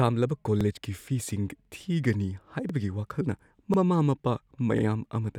ꯌꯥꯝꯂꯕ ꯀꯣꯂꯦꯖꯀꯤ ꯐꯤꯁꯤꯡ ꯊꯤꯒꯅꯤ ꯍꯥꯏꯕꯒꯤ ꯋꯥꯈꯜꯅ ꯃꯃꯥ ꯃꯄꯥ ꯃꯌꯥꯝ ꯑꯃꯗ